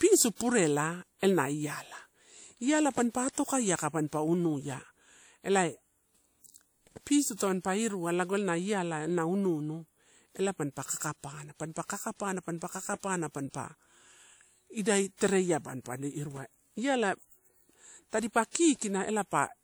pisu purela na iala iala panipa atokaia aka panipa unuia, elae pisu tampa irua lago ena iala na unu unu ela pampa kakapana, pampa idai tereia pam poni irua. Lala tadipa kikina ela pa